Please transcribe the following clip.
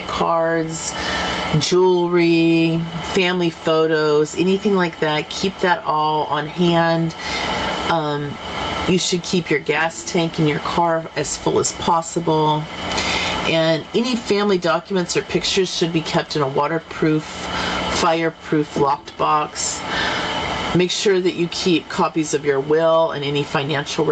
cards, jewelry, family photos, anything like that. Keep that all on hand um, you should keep your gas tank in your car as full as possible. And any family documents or pictures should be kept in a waterproof, fireproof locked box. Make sure that you keep copies of your will and any financial